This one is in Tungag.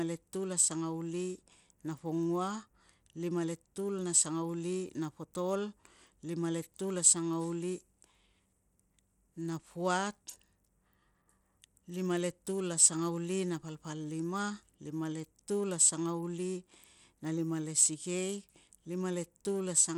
letul a sangauli na pongua, lima le tul a sangauli na potol, lima letul a sangauli na puat, lima letul a sangauli na palpalima, lima letul a sangauli na lima le sikei, lima letul a